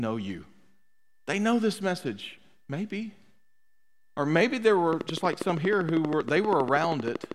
know you. They know this message. Maybe. Or maybe there were just like some here who were, they were around it,